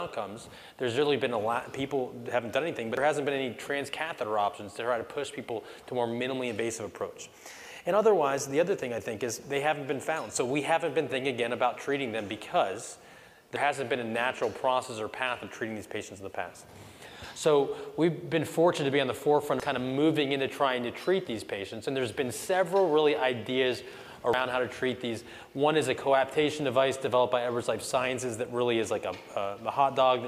outcomes, there's really been a lot, people haven't done anything, but there hasn't been any transcatheter options to try to push people to more minimally invasive approach. And otherwise, the other thing I think is they haven't been found. So we haven't been thinking again about treating them because there hasn't been a natural process or path of treating these patients in the past. So we've been fortunate to be on the forefront kind of moving into trying to treat these patients. And there's been several really ideas around how to treat these. One is a coaptation device developed by Edwards Life Sciences that really is like a, uh, a hot dog that